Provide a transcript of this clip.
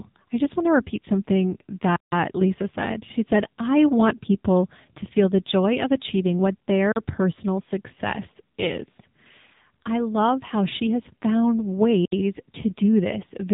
I just want to repeat something that Lisa said. She said, I want people to feel the joy of achieving what their personal success is. I love how she has found ways to do this,